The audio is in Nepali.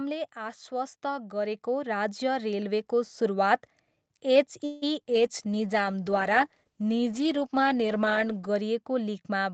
आश्वस्त गरेको राज्य रेलवेको सुरुवात एचइएच निजामद्वारा निजी रूपमा निर्माण गरिएको लिकमा